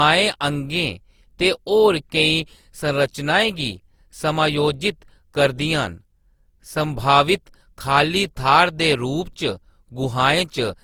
अंगें ते होर केईं संरचनाएं गी समायोजित करदियां न ; संभावित खाल्ली थाह्‌‌‌र दे रूप च गुहाएं च